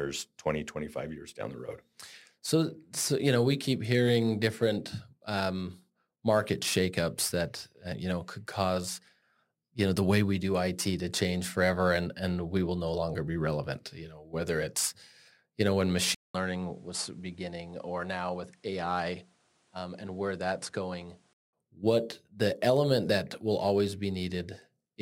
years, 20, 25 years down the road. So, so you know, we keep hearing different um, market shakeups that, uh, you know, could cause, you know, the way we do IT to change forever and, and we will no longer be relevant, you know, whether it's, you know, when machine learning was beginning or now with AI um, and where that's going, what the element that will always be needed